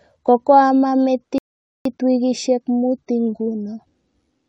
Kokoama metit wikisyek muut inguno